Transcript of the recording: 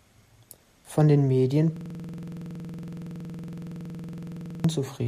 Von den Medien unzufrieden.